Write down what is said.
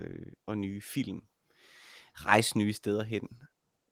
øh, og nye film. Rejse nye steder hen.